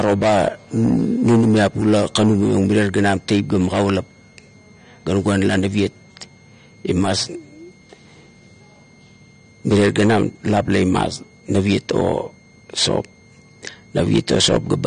maroba nunumiap ula kanu maiong mirie ganam teip go magaulap gra nugua nala naviet imas mirie ganam lap la imas navviet o sop naviet o sop ga